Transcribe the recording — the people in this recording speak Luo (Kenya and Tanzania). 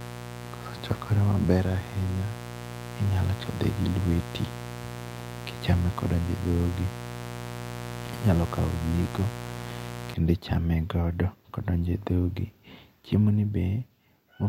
kosechwakore maber ahinya, inyalo chodhe gi lweti kichame koda. Inyalo kawo ojiko, kendo ichame godo kodonjo e dhogi. Chiemoni be,